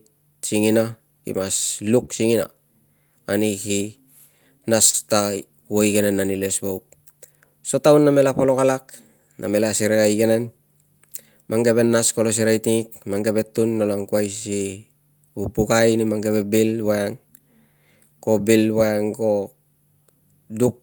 singina, ki mas luk singina ani ki nas ta kuo igenen ani ilesvauk. So taun namela polok alak, namela serei a igenen, mang keve nas kolo serei tingig, mang keve tun nolo angkuai si vubukai ni mang keve bil voiang, ko bil voiang, ko duk